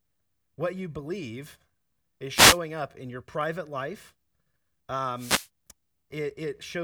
What you believe is showing up in your private life, um, it, it shows